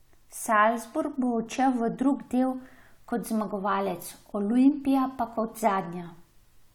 Salzburg bo odšel v drugi del kot zmagovalec, Olimpija pa kot zadnja.